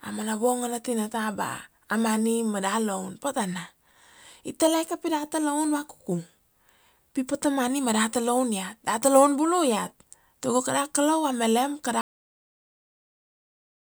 a mana vongo na tinata ba a money ma da laun, patana. I taleke pi data laun vakuku, pi pata money ma data laun iat, data laun bulu iat tago kada Kalau amelem, kada